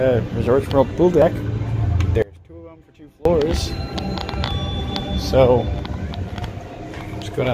uh, Resorts World pool deck, there's floors. So let's go down